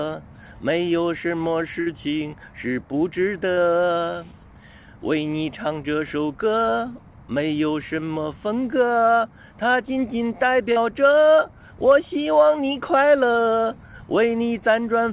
没有什么事情是不值得。为你唱这首歌，没有什么风格，它仅仅代表着我希望你快乐。为你辗转